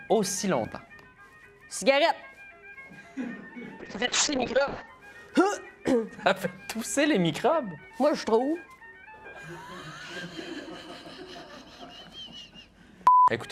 aussi longtemps? Cigarette. Ça fait tousser les microbes. Ça fait tousser les microbes? Moi, je trouve. Écoutez-vous